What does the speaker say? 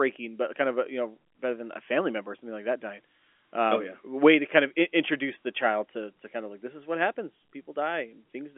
heartbreaking, but kind of a, you know better than a family member or something like that dying. Oh, um, oh yeah, way to kind of I- introduce the child to to kind of like this is what happens. People die and things